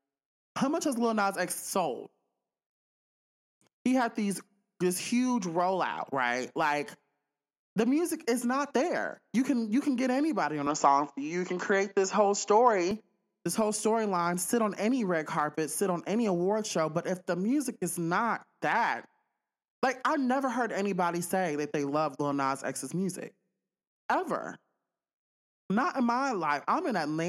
How much has Lil Nas X sold? He had these this huge rollout, right? Like the music is not there. You can you can get anybody on a song. You can create this whole story, this whole storyline, sit on any red carpet, sit on any award show, but if the music is not that, like I've never heard anybody say that they love Lil Nas X's music. Ever. Not in my life. I'm in